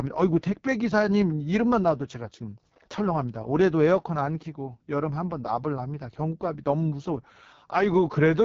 어이구 택배기사님 이름만 나와도 제가 지금 철렁합니다. 올해도 에어컨 안 키고 여름 한번 나불 랍니다 경구값이 너무 무서워요. 아이고